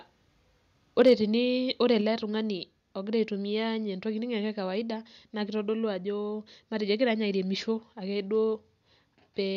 ore tenii, ore ale tungani ogira aitumiya inatoki ake iyie ekawaida naa keitodolu ajo, matejo egira ninye airemisho ake duo pee